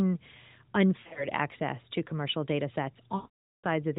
unfettered access to commercial data sets on sides of the